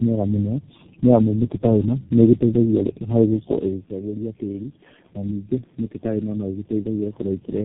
mwega mũno, nĩ amu mĩtĩ ta ĩno nĩteithagia harĩ gũkorwo ĩkĩagĩrithia tĩri na nĩngi mĩtĩ ta ĩno no ĩgĩteithagia gũkorwo ĩkĩrehe